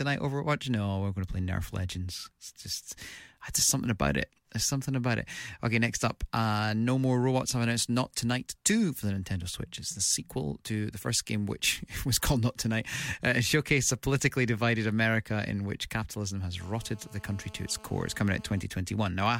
tonight? Overwatch? No, we're going to play Nerf Legends. It's just, just something about it. There's something about it. Okay, next up, uh, No More Robots have announced Not Tonight 2 for the Nintendo Switch. It's the sequel to the first game, which was called Not Tonight. Uh, it showcased a politically divided America in which capitalism has rotted the country to its core. It's coming out 2021. Now, I